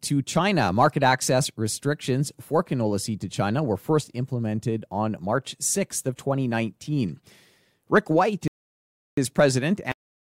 to China. Market access restrictions for canola seed to China were first implemented on March 6th of 2019. Rick White is president and